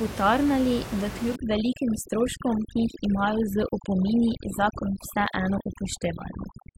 potarnali, da kljub velikim stroškom, ki jih imajo z opomini, zakon vseeno upoštevajo.